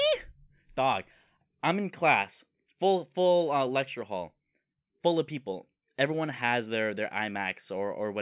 dog, I'm in class, full full uh, lecture hall full of people. Everyone has their their iMacs or or